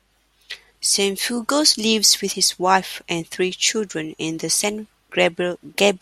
Cienfuegos lives with his wife and three children in the San Gabriel